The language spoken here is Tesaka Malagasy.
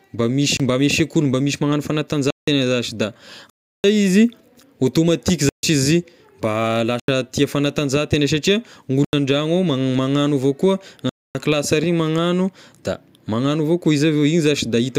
mba misy mba misy sekoly mba misy magnano fanatanjahantegna zashy da izy automatique zashy izy ih, mba lasa tia fanatanjahantegna satria gn'olo an-dragno ao magn- magnano avao koa, ny an-dakilasy ary magnano da magnano avao ko izy avy eo, igny zashy da hitako